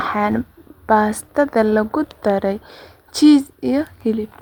saxan baastada lagu daray jiis iyo hilib.